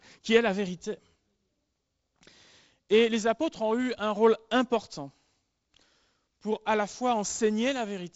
qui est la vérité. Et les apôtres ont eu un rôle important pour à la fois enseigner la vérité,